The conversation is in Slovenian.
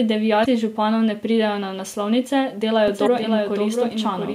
deviacij županov ne pridejo na naslovnice, delajo dobro in v korist občanov.